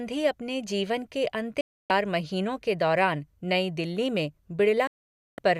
गांधी अपने जीवन के अंतिम चार महीनों के दौरान नई दिल्ली में बिड़ला पर